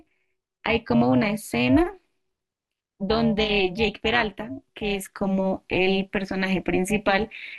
hay como una escena. donde Jake Peralta, que es como el personaje principal,